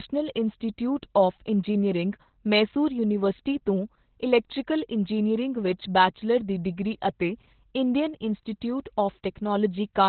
national institute of engineering, Mysore university ਤੋਂ electrical engineering ਵਿੱਚ bachelor ਦੀ ਡਿਗਰੀ ਅਤੇ ਇੰਡੀਅਨ ਇੰਸਟੀਚਿਊਟ ਆਫ਼ ਟੈਕਨਾਲੋਜੀ,